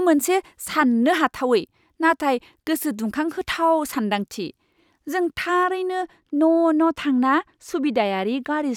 मोनसे सान्नो हाथावै, नाथाय गोसो दुंखांहोथाव सानदांथि! जों थारैनो न' न' थांना सुबिदायारि गारि